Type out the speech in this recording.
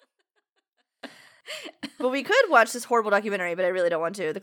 but we could watch this horrible documentary, but I really don't want to. The